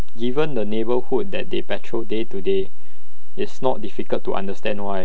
given the neighbourhood that they patrol day to day it's not difficult to understand why